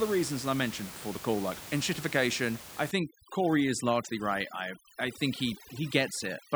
the reasons I mentioned before the call, like enshittification, I think Cory is largely right. I've I think he he gets it, but